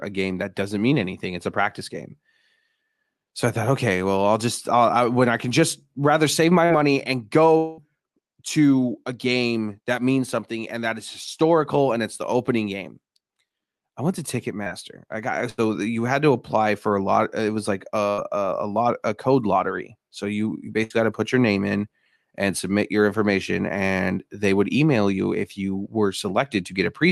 a game that doesn't mean anything. It's a practice game. So I thought, okay, well, I'll just I'll, I, when I can just rather save my money and go to a game that means something and that is historical and it's the opening game. I went to Ticketmaster. I got so you had to apply for a lot. It was like a a, a lot a code lottery. So you, you basically got to put your name in, and submit your information. And they would email you if you were selected to get a pre